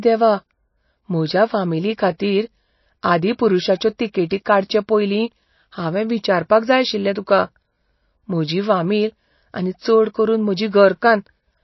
देवा! म्हज्या फामिलीखातीर "आदिपुरुषा"च्यो तिकेटी काडचे पयलीं हांवें विचारपाक जाय आशिल्लें तुका. म्हजी फामील, आनी चड करून म्हजी घरकान्न,